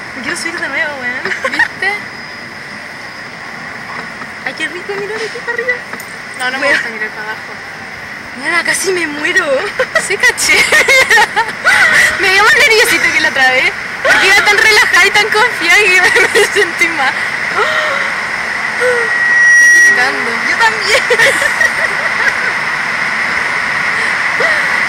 qué rico mirar aquí para No, no me gusta mirar para abajo. Mira, casi me muero. Se caché. me dio más nerviosito que la otra vez. Porque iba tan relajada y tan confiada que me sentí mal. Estoy tiritando. Yo también.